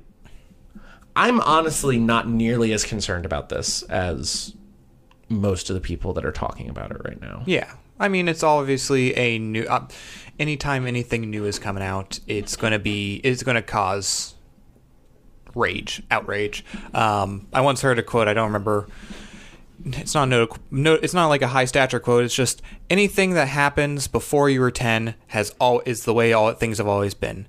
i'm honestly not nearly as concerned about this as most of the people that are talking about it right now. Yeah. I mean, it's obviously a new. Uh, anytime anything new is coming out, it's gonna be it's gonna cause rage, outrage. Um, I once heard a quote. I don't remember. It's not no, no. It's not like a high stature quote. It's just anything that happens before you were ten has all is the way all things have always been.